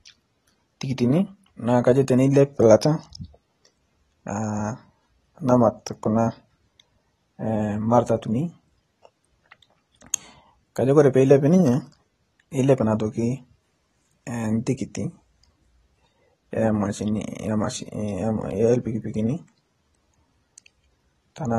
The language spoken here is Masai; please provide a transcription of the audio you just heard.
intikiti naa teneilep eilata naok kuna matatuni, ore peeilep neilep tikit oo irpikipikini